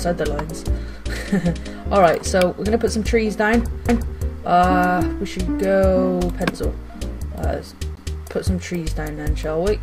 outside the lines. Alright, so we're going to put some trees down. Uh, we should go pencil. Uh, let's put some trees down then, shall we?